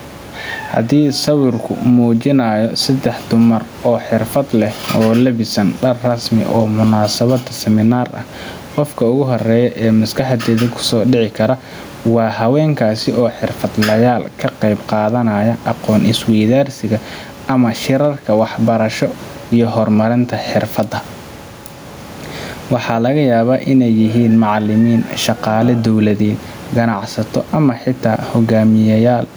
Haddii sawirku muujinayo saddex dumar oo xirfad leh, oo labisan dhar rasmi ah oo munaasabadda seminar ah, qofka ugu horreeya ee maskaxda ku soo dhici kara waa haweenkaasi oo ah xirfadlayaal ka qeyb qaadanaya aqoon isweydaarsiga ama shirarka waxbarasho iyo horumarinta xirfada. Waxaa laga yaabaa inay yihiin macallimiin, shaqaale dowladeed, ganacsato, ama xitaa hogaamiyeyaal